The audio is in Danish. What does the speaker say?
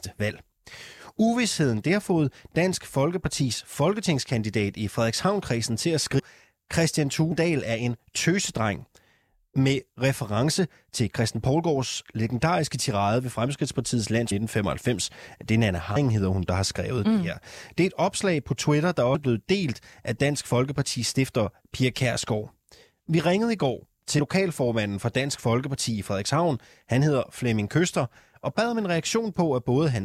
valg. Uvidsheden, det har fået Dansk Folkepartis folketingskandidat i Frederikshavn-kredsen til at skrive, Christian Thulesen Dahl er en tøsedreng med reference til Christian Poulgaards legendariske tirade ved Fremskridspartiets landsmøde 1995. Det er Nana Haring, hedder hun, der har skrevet mm. det her. Det er et opslag på Twitter, der også er blevet delt af Dansk Folkeparti stifter Pia Kærsgaard. Vi ringede i går til lokalformanden for Dansk Folkeparti i Frederikshavn. Han hedder Flemming Køster, og bad om en reaktion på, at både hans